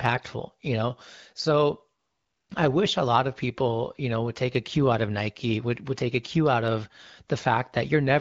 impactful, you know? So I wish a lot of people, you know, would take a cue out of Nike, would, would take a cue out of the fact that you're never,